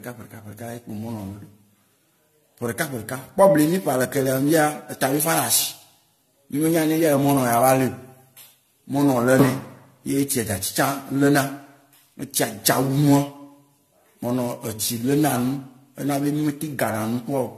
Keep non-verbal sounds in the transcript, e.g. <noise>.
ɖeka ƒe ɖeka ƒe ɖeka ƒe ɖeka ye kpo mɔnɔ le ɖɔ. Ƒe ɖeka ƒe ɖeka. Kpɔ bli yi mí ċ le kelea me fia, eta mí fã ɖe asi. Mí me nya fifia ne mɔnɔ la va leo. Mɔnɔ le nɛ. Ye ŋutsi ye <unintelligible> ne tsia dza wu nua, mɔnɔ-eysi le na nu. Ena be mí me te ga na nukua wó oo.